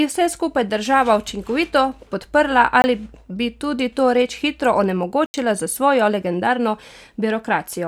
bi vse skupaj država učinkovito podprla ali bi tudi to reč hitro onemogočila s svojo legendarno birokracijo?